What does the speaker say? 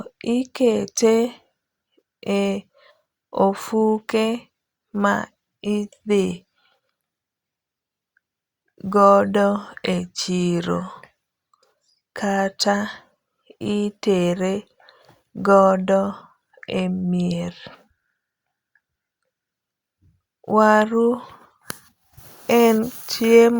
ikete e ofuke ma idhi godo e chiro. Kata itere godo e mier. Waru en chiemo